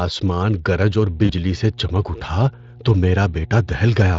آسمان گرج اور بجلی سے چمک اٹھا تو میرا بیٹا دہل گیا۔